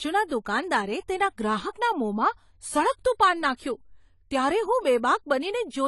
બાજુના દુકાનદારે તેના ગ્રાહકના મોંમાં સળગતું પાન નાખ્યું ત્યારે હું બેબાક બનીને